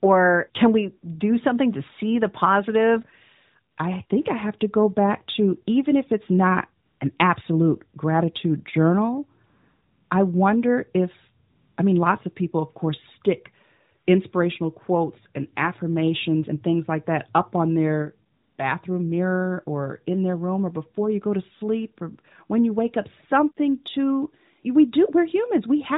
Or can we do something to see the positive? I think I have to go back to, even if it's not an absolute gratitude journal, I wonder if, I mean, lots of people, of course, stick inspirational quotes and affirmations and things like that up on their bathroom mirror or in their room or before you go to sleep or when you wake up something to we do we're humans we have